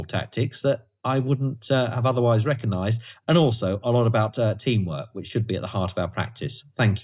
tactics that I wouldn't uh, have otherwise recognised, and also a lot about uh, teamwork, which should be at the heart of our practice. Thank